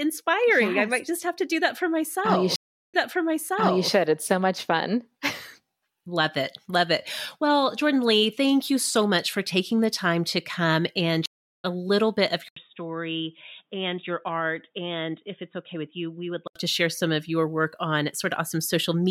inspiring. Yes. I might just have to do that for myself. Oh, you should. It's so much fun. Love it. Love it. Well, Jordan Leigh, thank you so much for taking the time to come and a little bit of your story and your art. And if it's okay with you, we would love to share some of your work on Sorta Awesome social